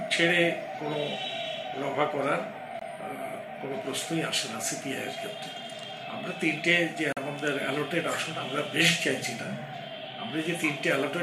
ছেড়ে কোনো রভা করার কোনো প্রশ্নই আসে না সিপিআইয়ের ক্ষেত্রে আমরা তিনটে যে আমাদের অ্যালোটেড আসন আমরা বেশি চাইছি না আমরা যে তিনটে অ্যালোটেড